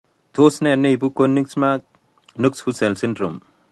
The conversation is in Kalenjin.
Tos ne neibu Konigsmark Knox Hussels syndrome?